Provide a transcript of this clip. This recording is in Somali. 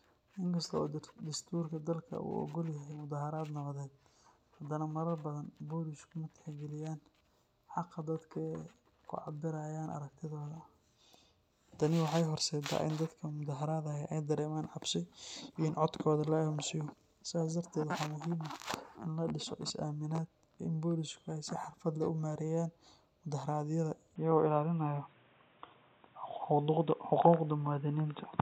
Inkasta oo dastuurka dalka uu oggol yahay mudaharaad nabadeed, haddana marar badan bolisku ma tixgeliyaan xaqa dadka ee ay ku cabbirayaan aragtidooda. Tani waxay horseeddaa in dadka mudaharaadaya ay dareemaan cabsi iyo in codkooda la aamusiyo. Sidaas darteed, waxaa muhiim ah in la dhiso is aaminaad iyo in boolisku ay si xirfad leh u maareeyaan mudaharaadyada iyadoo la ilaalinayo xuquuqda muwaadiniinta